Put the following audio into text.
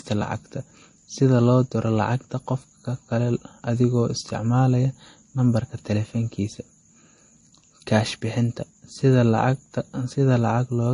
Lacagta: Sida loo diro lacag qof kale adigoo isticmaalaya nambarka taleefankiisa. Kaash Bixinta: Sida lacag looga